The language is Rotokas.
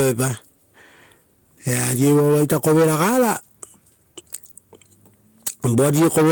eari evoa vaita koveoi vurakaragaoi,